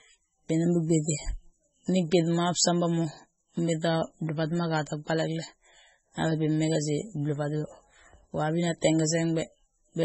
binan biɓéŧi, ndi ɓéŧ mo han samba mo, unbiiŧa blúfat ma gaata ɓalagle, habe bimmegesi blúfat. Waabo bina tengesen be, be